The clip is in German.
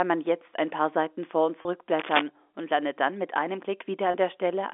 man jetzt ein paar Seiten vor und zurückblättern und landet dann mit einem Klick wieder an der Stelle,